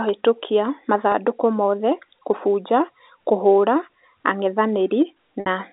nĩtwahĩtukia mathandũkũ mothe ;kũfuja ,kũhũra angethanĩri na .....